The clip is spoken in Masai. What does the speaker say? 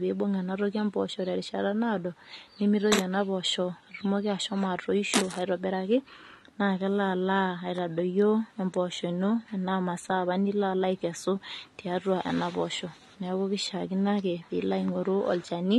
peeibung ena toki emposho terishata naado nemeitoki ena poosho ashomo atoishio aitobiraki naa kelo alo aitadoyio emposho inl emaa imasaaa apa nilo alo aikesu tiatua ena poosho neeku keishiakino ake peeilo aing'oru olchani